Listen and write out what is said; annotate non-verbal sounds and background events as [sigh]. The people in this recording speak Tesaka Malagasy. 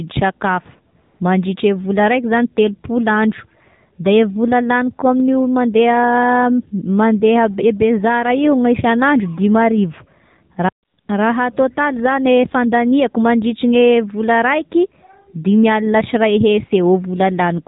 sakafo, mandritry e vola raiky izagny telopolo andro, da e vola lagniko amin'io mandeha mandeha be- e bezara io gny isanandro dimy arivo, [hesitation] ra-raha atôtaly zagne fandaniako mandritry gne vola raiky dimy alina sy ray hesy eo e vola laniko.